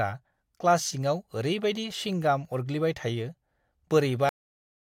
class सिङाव ओरैबायदि स्विंगाम अरग्लिबाय थायो, बोरैबा